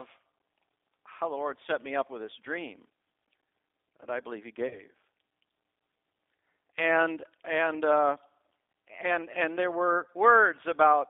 how the Lord set me up with this dream that I believe he gave. And, and, uh, and, and there were words about,